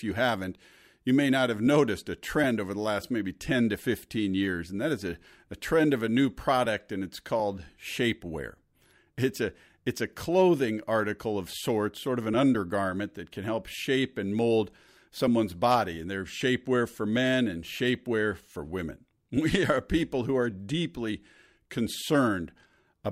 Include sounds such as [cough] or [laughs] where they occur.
you haven't, you may not have noticed a trend over the last maybe 10 to 15 years, and that is a, a trend of a new product, and it's called shapewear. It's a it's a clothing article of sorts, sort of an undergarment that can help shape and mold someone's body. And there's shapewear for men and shapewear for women. [laughs] We are people who are deeply concerned